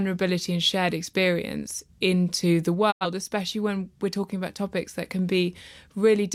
vulnerability and shared experience into the world, especially when we're talking about topics that can be really